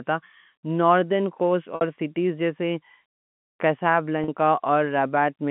رہتا نوردن کوسٹ اور سٹیز جیسے کیسابلانکا اور رباط